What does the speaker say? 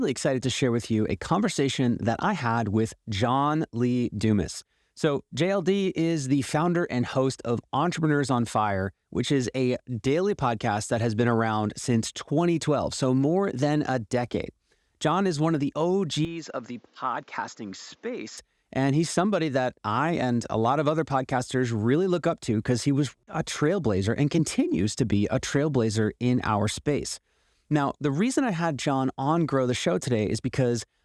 excited to share with you a conversation that I had with John Lee Dumas. So, JLD is the founder and host of Entrepreneurs on Fire, which is a daily podcast that has been around since 2012, so more than a decade. John is one of the OGs of the podcasting space and he's somebody that I and a lot of other podcasters really look up to because he was a trailblazer and continues to be a trailblazer in our space. Now, the reason I had John on Grow the Show today is because